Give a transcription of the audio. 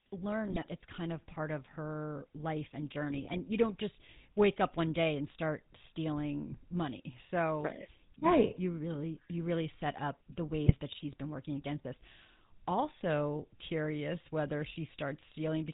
learn that it's kind of part of her life and journey. And you don't just wake up one day and start stealing money. So. Right right you really you really set up the ways that she's been working against this also curious whether she starts stealing